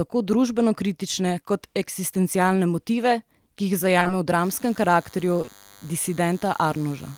tako družbenokritične kot eksistencialne motive, ki jih zajame v dramskem karakterju disidenta Arnoža.